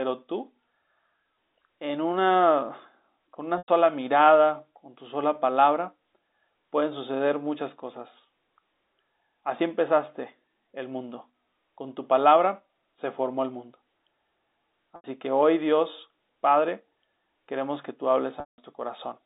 pero tú, en una con una sola mirada, con tu sola palabra, pueden suceder muchas cosas. Así empezaste el mundo. Con tu palabra se formó el mundo. Así que hoy Dios, Padre, queremos que tú hables nuestro corazón.